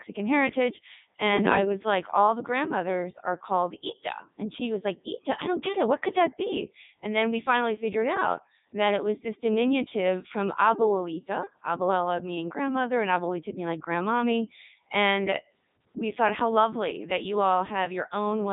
Mexican heritage. And mm-hmm. I was like, all the grandmothers are called Ita. And she was like, Ita, I don't get it. What could that be? And then we finally figured out that it was this diminutive from abuelita, abuela meaning grandmother, and abuelita meaning like grandmommy. And we thought how lovely that you all have your own